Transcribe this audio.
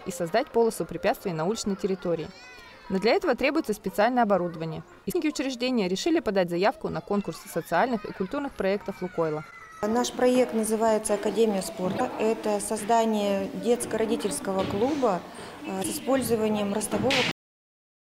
и создать полосу препятствий на уличной территории. Но для этого требуется специальное оборудование. И сотрудники учреждения решили подать заявку на конкурс социальных и культурных проектов «Лукойла». Наш проект называется «Академия спорта». Это создание детско-родительского клуба э, с использованием ростового Как